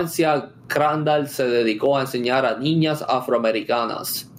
Crandall se dedicó a enseñar a niñas afroamericanas.